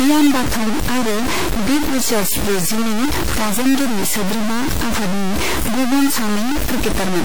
Ian Botham आरो Viv Richards ब्रैजिनि दाजेनगिरि सोद्रोमा आफादनि गुबुन सानै क्रिकेटारमोन।